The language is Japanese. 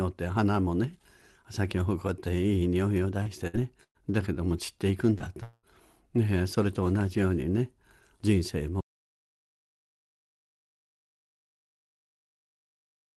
って花もね咲き誇っていい匂いを出してねだけども散っていくんだと、ね、それと同じようにね人生も